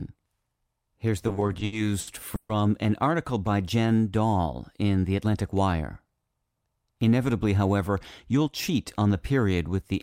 Here's the word used from an article by Jen Doll in the Atlantic Wire. Inevitably, however, you'll cheat on the period with the